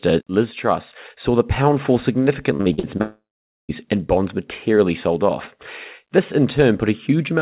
Liz Truss saw the pound fall significantly against major and bonds materially sold off. This in turn put a huge amount